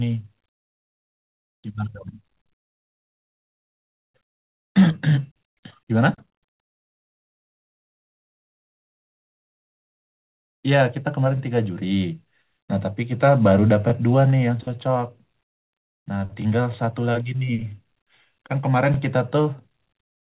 ini. Gimana? Gimana? Iya kita kemarin tiga juri. Nah tapi kita baru dapat dua nih yang cocok. Nah tinggal satu lagi nih. Kan kemarin kita tuh